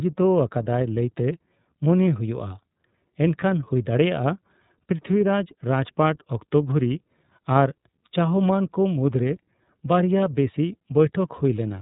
ᱟᱠᱟᱫᱟᱭ ᱞᱟᱹᱭᱛᱮ ᱢᱚᱱᱮ ᱦᱩᱭᱩᱜᱼᱟ, ᱮᱱᱠᱷᱟᱱ ᱦᱩᱭᱫᱟᱲᱮᱭᱟᱜᱼᱟ ᱯᱨᱤᱛᱷᱤᱵᱤᱨᱟᱡ ᱨᱟᱡᱽᱯᱟᱴ ᱚᱠᱛᱚ ᱜᱷᱩᱨᱤ ᱟᱨ ᱪᱟᱦᱚᱢᱟᱱ ᱠᱚ ᱢᱩᱫᱽᱨᱮ ᱵᱟᱨᱭᱟ ᱵᱮᱥᱤ ᱵᱚᱭᱴᱷᱚᱠ ᱦᱩᱭᱞᱮᱱᱟ᱾